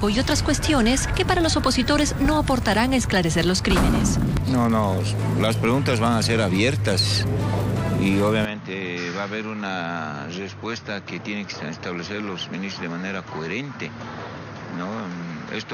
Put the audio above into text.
y otras cuestiones que para los opositores no aportarán a esclarecer los crímenes. No, no, las preguntas van a ser abiertas y obviamente va a haber una respuesta que tienen que establecer los ministros de manera coherente, ¿no? Esto